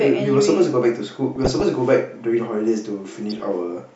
we we were suppose to go back to school we were suppose to go back during the holidays to finish our